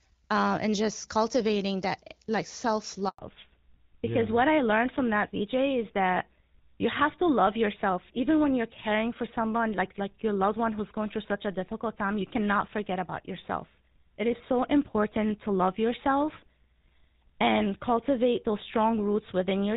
uh, and just cultivating that like self love because yeah. what I learned from that VJ is that you have to love yourself even when you're caring for someone like like your loved one who's going through such a difficult time. You cannot forget about yourself. It is so important to love yourself and cultivate those strong roots within